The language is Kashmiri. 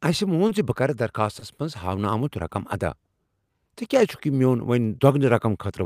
اسہ مون ز بہٕ کر درخواستس منٛز ہاونہٕ آمٗت رقم ادا۔ ژٕ کیٛاز چھ مےٚ وۄنہِ دۄگنہٕ رقم خٲطرٕ